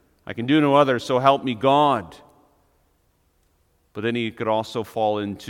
I can do no other, so help me God. But then he could also fall into